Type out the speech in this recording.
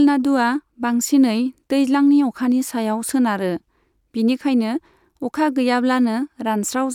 तमिलनाडुआ बांसिनै दैज्लांनि अखानि सायाव सोनारो, बिनिखायनो अखा गैयाब्लानो रानस्राव